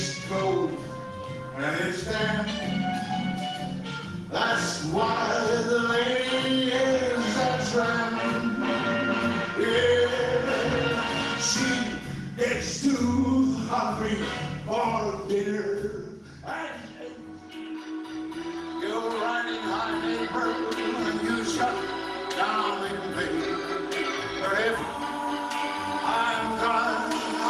cold and it's damp. That's why the lady. gets too hungry for dinner. And you're riding high in April and you shut down in vain. But if I'm gonna, I'm